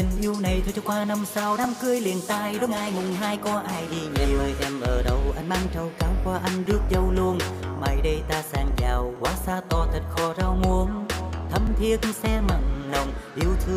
tình yêu này thôi cho qua năm sau đám cưới liền tay đó ngày mùng hai có ai đi nhiều Em ơi em ở đâu anh mang trâu cáo qua anh rước dâu luôn Mày đây ta sang giàu quá xa to thật khó rau muống Thấm thiết xe mặn nồng yêu